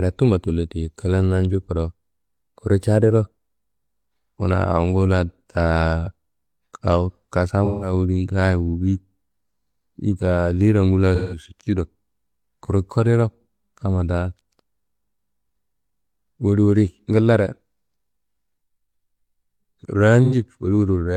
woretuma tullo diye klan nanju kuro, kuru cadiro kuna awongu la taa awo kasangu woli ngaaye wuwuyi. Ti da lirangu la susunciro kuru kodiro kamma da woli woli ngillaro raanji woli woli